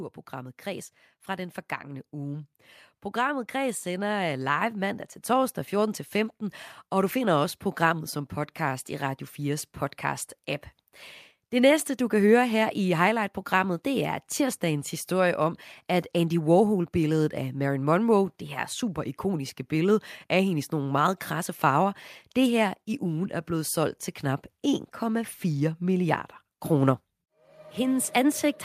kulturprogrammet Kres fra den forgangne uge. Programmet Kres sender live mandag til torsdag 14 til 15, og du finder også programmet som podcast i Radio 4's podcast-app. Det næste, du kan høre her i Highlight-programmet, det er tirsdagens historie om, at Andy Warhol-billedet af Marilyn Monroe, det her super ikoniske billede af hende i sådan nogle meget krasse farver, det her i ugen er blevet solgt til knap 1,4 milliarder kroner. Hendes ansigt